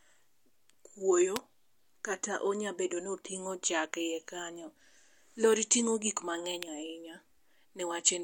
kuoyo kata onya bedo ni oting'o chak eiye kanyo. Lori ting'o gik mang'eny ahinya, niwach en